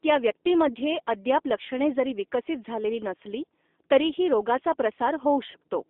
त्या व्यक्तीमध्ये अद्याप लक्षणे जरी विकसित झालेली नसली, तरीही रोगाचा प्रसार होऊ शकतो.